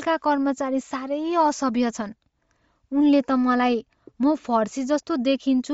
कर्मचारी साह्रै असभ्य छन्। उनले त मलाई म फर्सीजस्तो देखिन्छु